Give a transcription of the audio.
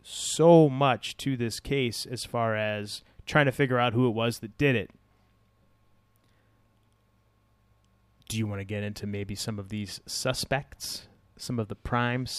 so much to this case as far as trying to figure out who it was that did it. Do you want to get into maybe some of these suspects, some of the prime